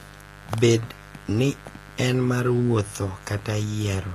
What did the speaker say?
Bed ni en mar wuotho kata yiero.